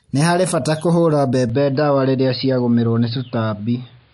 Nĩ harĩ bata kũhũra mbembe ndawa rĩrĩa cia gũmĩrwo nĩ tũtambi.